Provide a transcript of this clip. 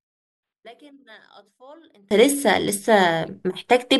لكن أطفال أنت لسه لسه محتاج تبني